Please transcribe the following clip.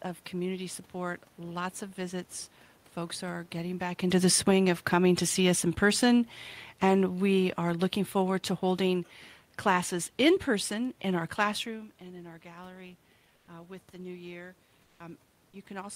of community support, lots of visits. Folks are getting back into the swing of coming to see us in person, and we are looking forward to holding classes in person in our classroom and in our gallery uh, with the new year. Um, you can